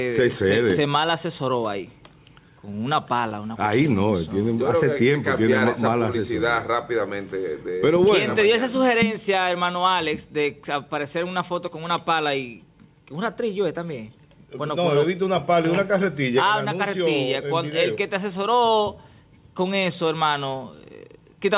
se, mal asesoró ahí. Con una pala, Ahí no, hace tiempo tiene esa rápidamente. De, Pero bueno. Quien te dio esa sugerencia, hermano Alex, de aparecer en una foto con una pala y una trillo eh, también. no, le he una pala y una carretilla. Ah, una carretilla. el que te asesoró con eso, hermano, eh, quítalo